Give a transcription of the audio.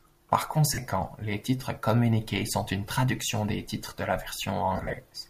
Par conséquent, les titres communiqués sont une traduction des titres de la version anglaise.